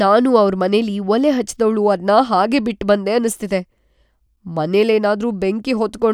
ನಾನು ಅವ್ರ್‌ ಮನೆಲಿ ಒಲೆ ಹಚ್ಚಿದ್ದವ್ಳು ಅದ್ನ ಹಾಗೇ ಬಿಟ್ಬಂದೆ ಅನ್ಸ್ತಿದೆ. ಮನೆಲೇನಾದ್ರೂ ಬೆಂಕಿ ಹೊತ್ಕೊಂಡ್ರೆ